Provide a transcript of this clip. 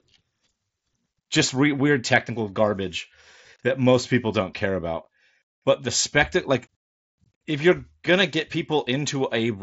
just re- weird technical garbage that most people don't care about. But the spectacle like if you're gonna get people into a